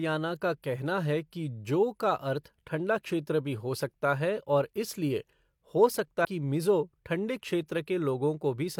का कहना है कि 'जो' का अर्थ 'ठंडा क्षेत्र' भी हो सकता है और इसलिए, हो सकता कि मिज़ो ठंडे क्षेत्र के लोगों को भी